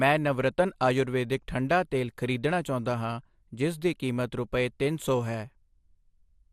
ਮੈਂ ਨਵਰਤਨਾ ਆਯੁਰਵੈਦਿਕ ਠੰਡਾ ਤੇਲ ਖਰੀਦਣਾ ਚਾਹੁੰਦਾ ਹਾਂ ਜਿਸ ਦੀ ਕੀਮਤ ਰੁਪਏ ਤਿੰਨ ਸੌ ਹੈI